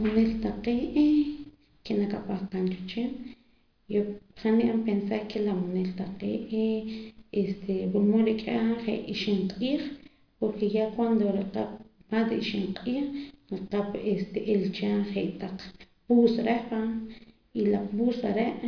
munil taqee' ke naak apahqaam cha wehchin ha ni'an pensar ke la munil taqee' este wula mood nrik'a je' ixib' q'iij porke cuando ya maas de ixib' q'iij nqap n'ila cha je' taq puus reh va y la puus are'